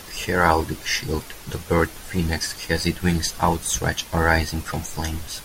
heraldic shield, the bird phoenix has it wings outstretched arising from flames.